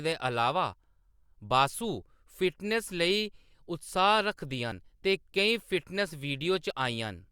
दे अलावा, बासु फिटनेस लेई उत्साह् रक्खदियां न ते केईं फिटनेस वीडियो च आईयां न।